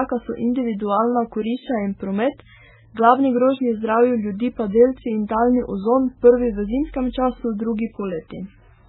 zraka so individualna kurišča in promet, glavni grožnji zdravju ljudi pa delci in talni ozon, prvi v zimskem času, drugi poleti.